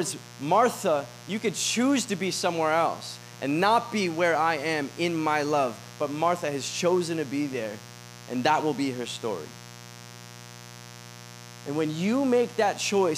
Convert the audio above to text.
words, Martha, you could choose to be somewhere else and not be where I am in my love, but Martha has chosen to be there, and that will be her story. And when you make that choice